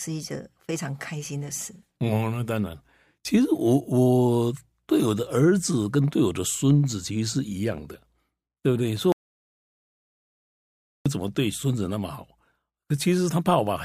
是一件非常开心的事。哦，那当然。其实我我对我的儿子跟对我的孙子其实是一样的，对不对？说怎么对孙子那么好？其实他怕我把